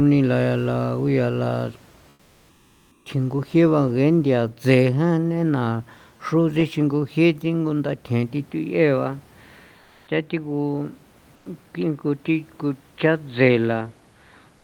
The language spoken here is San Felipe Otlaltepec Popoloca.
runi la la nguya la tjingu jie ba ngee nthia tseen jan nena xro sichingu jie thingu ndathjen thi tu'yee ba cha thigu kingo thi ku cha tseela